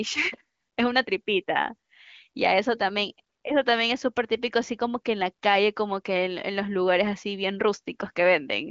Es una tripita. Y a eso también, eso también es súper típico, así como que en la calle, como que en, en los lugares así bien rústicos que venden,